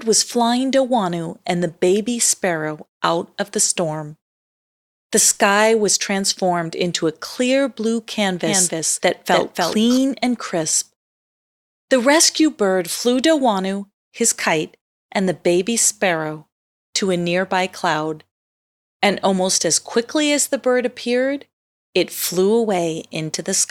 was flying Dowanu and the baby sparrow out of the storm. The sky was transformed into a clear blue canvas that felt clean and crisp. The rescue bird flew Dowanu, his kite, and the baby sparrow to a nearby cloud. And almost as quickly as the bird appeared, it flew away into the